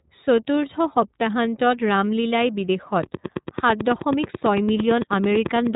চতুৰ্থ সপ্তাহান্তত ৰাম লীলাই বিদেশত সাত দশমিক ছয় মিলিয়ন আমেৰিকান